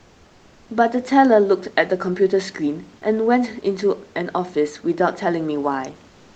but the teller looked at the computer screen and went into an office without telling me why